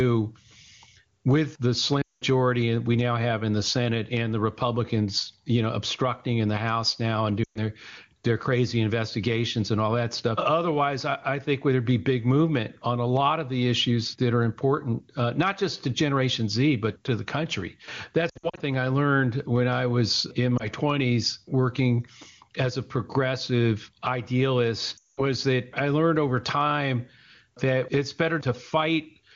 do with the slim majority we now have in the Senate and the Republicans, you know, obstructing in the House now and doing their their crazy investigations and all that stuff. Otherwise, I, I think would be big movement on a lot of the issues that are important, uh, not just to Generation Z, but to the country. That's one thing I learned when I was in my 20s working as a progressive idealist was that I learned over time that it's better to fight